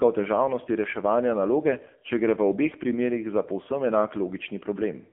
v težavnosti reševanja naloge, če gre v obeh primerih za povsem enak logični problem?